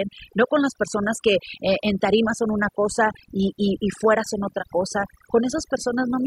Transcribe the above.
no con las personas que eh, en tarima son una cosa y, y, fuera son otra cosa. Con esas personas no me